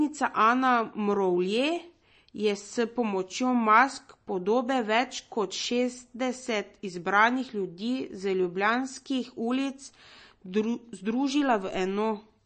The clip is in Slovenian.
Ana Mrovlje je s pomočjo mask podobe več kot šestdeset izbranih ljudi z ljubljanskih ulic združila v eno